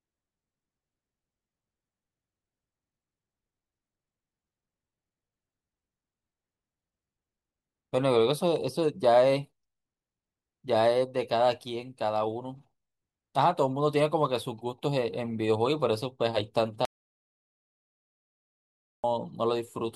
Bueno, creo que eso, eso ya es Ya es de cada quien, cada uno. Ajá, todo el mundo tiene como que sus gustos e- en videojuegos y por eso pues hay tanta no, no lo disfruto.